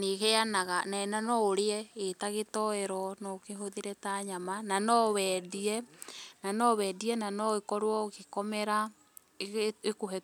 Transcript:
nĩheanaga noũrĩe ĩta gĩtoero no ũkĩhũthĩre ta nyama, na nowendĩe na nowendie na noũkorwo ũgĩkomera ĩkũhe